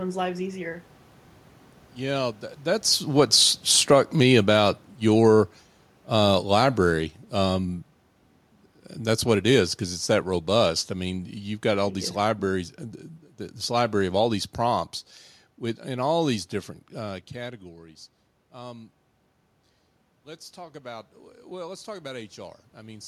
lives easier yeah that's what struck me about your uh, library um, that's what it is because it's that robust i mean you've got all these yeah. libraries uh, this library of all these prompts with in all these different uh, categories um, Let's talk about well, let's talk about HR. I mean,